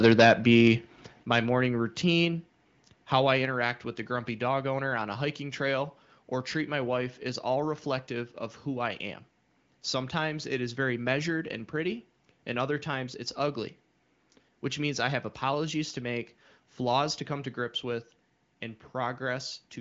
that be my morning routine, how I interact with the grumpy dog owner on a hiking trail, or treat my wife is all reflective of who I am. Sometimes it is very measured and pretty, and other times it's ugly, which means I have apologies to make, flaws to come to grips with, and progress to